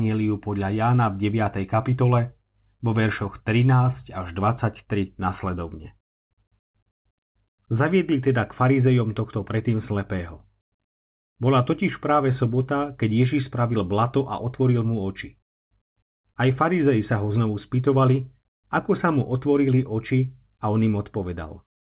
Evanieliu podľa Jána v 9. kapitole vo veršoch 13 až 23 nasledovne. Zaviedli teda k farizejom tohto predtým slepého. Bola totiž práve sobota, keď Ježiš spravil blato a otvoril mu oči. Aj farizeji sa ho znovu spýtovali, ako sa mu otvorili oči a on im odpovedal –